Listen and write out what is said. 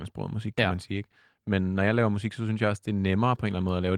engelsksproget musik, kan ja. man sige, ikke? Men når jeg laver musik, så synes jeg også, det er nemmere på en eller anden måde at lave det